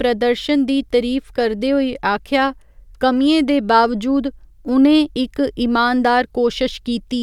प्रदर्शन दी तरीफ करदे होई आखेआ, कमियें दे बावजूद, उ'नें इक इमानदार कोशश कीती